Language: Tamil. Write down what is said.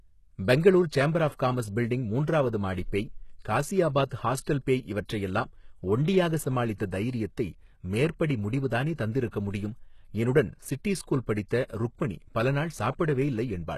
Bangalore chamber of commerce building மூன்றாவது மாடிப்பேய் காஸியாபாத் ஹாஸ்டல் பேய் இவற்றையெல்லாம் ஒண்டியாக சமாளித்த தைரியத்தை மேற்படி முடிவு தானே தந்திருக்க முடியும் என்னுடன் சிட்டி ஸ்கூல்ல படித்த ருக்மணி பல நாள் சாப்பிடவேயில்லை என்பாள்.